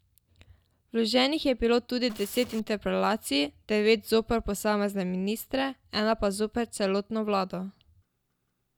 Vloženih je bilo tudi deset interpelacij, devet zoper posamezne ministre, ena pa zoper celotno vlado.